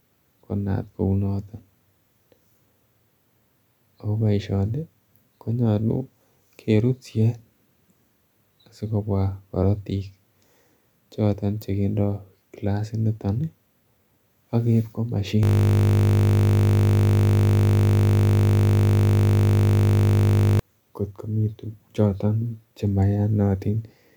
konam kou notok. Ako poishoni ko nyalu kerut siet asikopwa karatik choton che kindai klasiniton i, ak keip kopa mashinit ngot komi tuguk chotok ma iyanatin